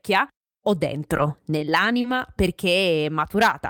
vecchia, o dentro, nell'anima perché è maturata,